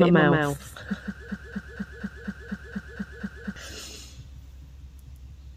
it in my mouth.